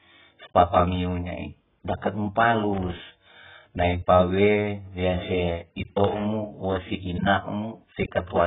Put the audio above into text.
papa miu nyaai daket mapalus nae pawe wea se i tou mu wo se ina mu se ketua